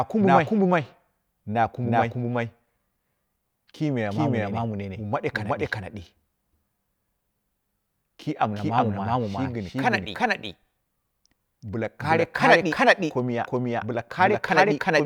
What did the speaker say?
na kubumai, na kummai ki miya mamu nene mu made kanadi, ki amna mamu ma shi gɨn kanadi, bɨla kare kanadi ko miya bɨla kare kanadi,